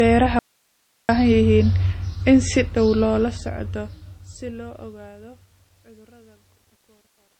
Beeraha baahan yihiin in si dhow loola socdo si loo ogaado cudurrada goor hore.